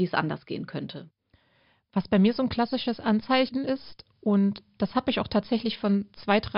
es anders gehen könnte. Was bei mir so ein klassisches Anzeichen ist, und das habe ich auch tatsächlich von zwei,